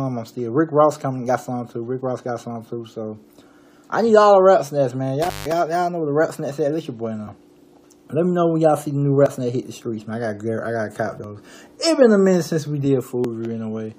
I'm still Rick Ross coming got some too. Rick Ross got some too. So I need all the Rap Snacks, man. y'all y'all know the Rap Snacks at. This your boy now. Let me know when y'all see the new rap that hit the streets, man. I got I got cop those. It been a minute since we did food review in a way.